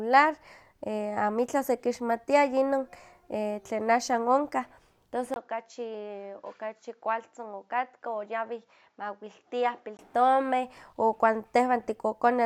celular amitlah osekixmatiaya inon tlen axan onkah tos okachi kualtzin okatka o yawih mawiltiah piltomeh o cuanto tehwan tikokoneh